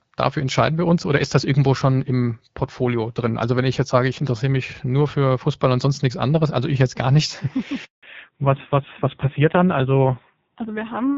dafür entscheiden wir uns? Oder ist das irgendwo schon im Portfolio drin? Also wenn ich jetzt sage, ich interessiere mich nur für Fußball und sonst nichts anderes, also ich jetzt gar nicht, was, was, was passiert dann? Also, also wir haben